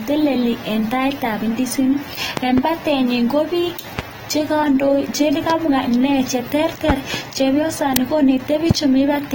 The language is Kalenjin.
teleli eng taitab indizinik eng batenyi ko bik che [mu] che terter, chepyosani koneti bik chemi